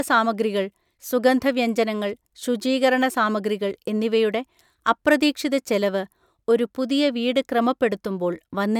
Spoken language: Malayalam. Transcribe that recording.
സാമഗ്രികൾ, സുഗന്ധവ്യഞ്ജനങ്ങൾ, ശുചീകരണസാമഗ്രികൾ എന്നിവയുടെ അപ്രതീക്ഷിത ചെലവ് ഒരു പുതിയ വീട് ക്രമപ്പെടുത്തുമ്പോൾ